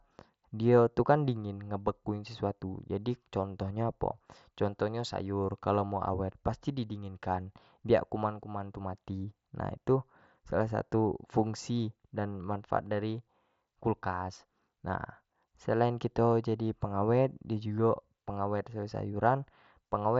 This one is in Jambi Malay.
dio tu dingin ngebekuin sesuatu, jadi contoh nyo apo, contoh nyo sayur kalau mau awet pasti di dinginkan biak kuman- kuman tu mati, nah itu salah satu fungsi dan manfaat dari kulkas, nah selain kito jadi pengawet, pengawet sayur- sayuran dio jugo pengawet